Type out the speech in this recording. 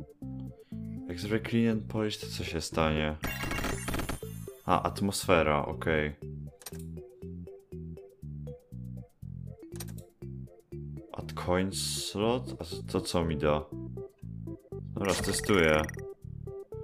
jak zrobię clean and polish, to co się stanie? A, atmosfera, okej. Okay. At coin slot? A to co mi da? Dobra, testuję.